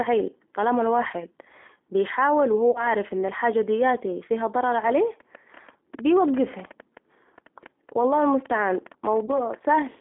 مستحيل طالما الواحد بيحاول وهو عارف أن الحاجة دياتي فيها ضرر عليه بيوقفها ، و الله المستعان ، موضوع سهل